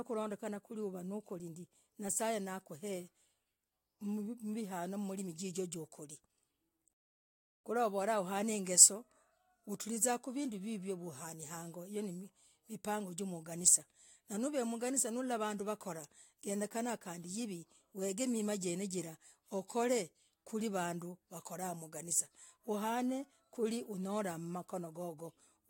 vianuaa no korii ndii nye'sa naku mihanuaa milimii jijoo nokolii kurahavollah huhan gesoo hutrizah kuvinduu vivivoo hunii hang'oo mpangoo jamkanisanah yenyekena kandii iv igiimimah jiraah hukor kwiri vanduu wakorah mganisa uwan kwerii unyolah umakono gogo